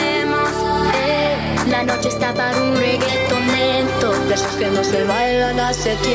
bailemos La noche está para un reggaeton lento De esos que no se bailan hace